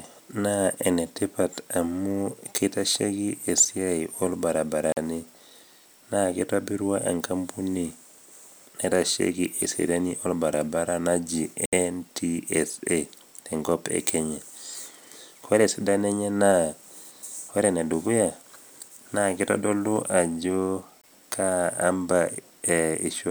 naa enetipat amu keitasheiki esiai oo ilbaribarani, naa keitobirua enkambuni naitasheiki esiai olbaribarani naji NTSA enkop e Kenya. Ore esidano enye naa ore enedukuya naa keitodolu ajo Kaa amba eishooki